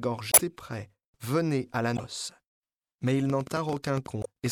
égorgés, est prêt, venez à la noce mais ils n'en tinrent aucun compte et